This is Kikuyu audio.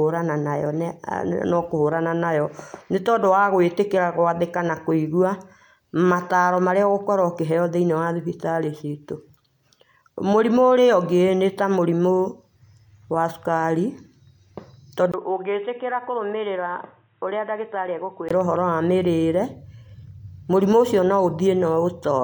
kũhũrana nayo na ũkũhũrana nayo, nĩ tondũ wa gũĩtĩkĩra gwathĩka na kũigua mataaro marĩa ũgũkorwo ũkĩheo thĩinĩ wa thibitarĩ ciitũ. Mũrimũ ũrĩa ũngĩ nĩ ta mũrimũ wa cukari, tondũ ũngĩĩtĩkĩra kũrũmĩrĩra ũrĩa ndagĩtarĩ egũkwĩra ũhoro wa mĩrĩĩre, mũrimũ ũcio no ũthiĩ na ũ